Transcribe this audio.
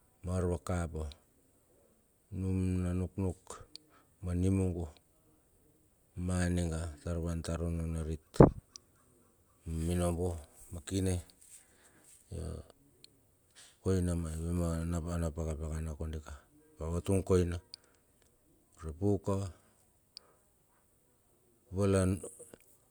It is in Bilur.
ma arvakapa, num na nuknuk, ma nimugo, ma niga tar vantar onno narit. Minobo ma kine yo koina maive me na pakapakana kondika ap a vatung koina urep uka, vala